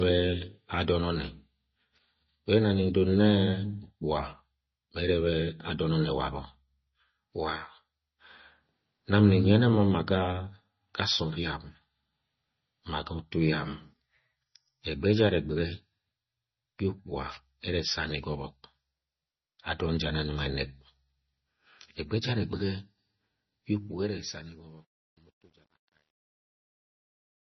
adọn ọnne bẹ ẹnaṁ ndot nẹ okpuga mẹ ẹrẹbẹ adọn ọnnẹ wabọ wa-a-nani ni nyẹnẹ mọ ma ga-a-sood yan ma ga utu yan ẹgbẹgẹ ẹ jara ẹgbẹgẹ yẹ okpuya ẹrọ ẹsani ga ọbọk adọn ja ni ẹnug ẹnẹg ẹgbẹgẹ ẹjara ẹgbẹgẹ yẹ okpuga ẹrẹ ẹsani ga ọbọk ma utu jer ni akai enung ẹnẹg